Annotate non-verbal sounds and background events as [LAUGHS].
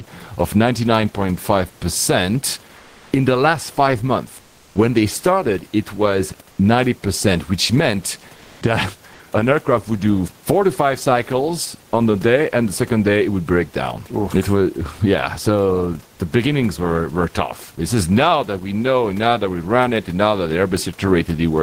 of 99.5% in the last five months. When they started, it was 90%, which meant that an aircraft would do four to five cycles on the day, and the second day it would break down. Oof. It was [LAUGHS] yeah. So the beginnings were were tough. This is now that we know, and now that we ran it, and now that the airbus iterated, it